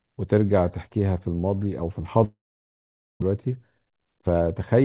وترجع تحكيها في الماضي او في الحاضر دلوقتي فتخيل